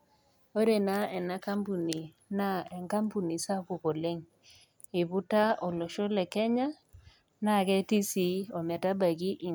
Ore naa ena kampuni naa enkampuni sapuk oleng', eiputa olosho le Kenya, naa ketii sii ometabaiki